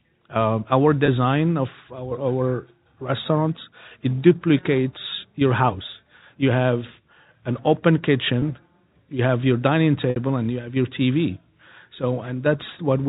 uh, our design of our our restaurants it duplicates your house you have an open kitchen you have your dining table and you have your tv so and that's what we